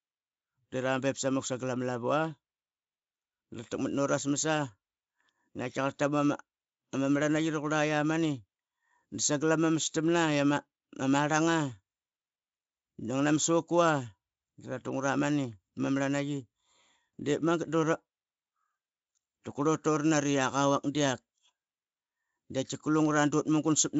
Iutit be samuk sagal ama lavu a. Dara takmat nuasmas a nakatkiakar turgu, ana marlanaiql ranqura lamani sagal ama mastamna iamarlanga dangana ma sukua i ratungat pama maranaiqi die magat dra qrlut tu ranat iaq a vak diak. Da tkika lungura dutmugut sapna